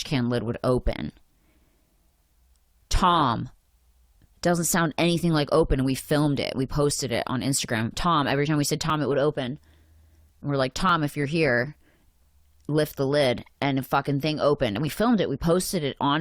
can lid would open. Tom doesn't sound anything like open, and we filmed it. We posted it on Instagram. Tom, every time we said Tom, it would open. And we're like, Tom, if you're here, lift the lid, and the fucking thing opened. And we filmed it. We posted it on